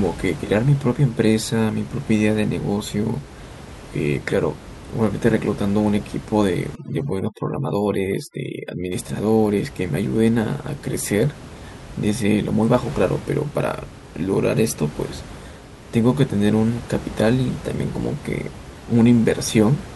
que crear mi propia empresa, mi propia idea de negocio, eh, claro, obviamente reclutando un equipo de, de buenos programadores, de administradores que me ayuden a, a crecer desde lo muy bajo, claro, pero para lograr esto, pues tengo que tener un capital y también como que una inversión.